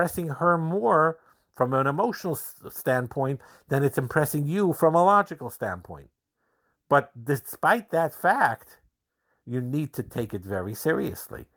impressing her more from an emotional standpoint than it's impressing you from a logical standpoint but despite that fact you need to take it very seriously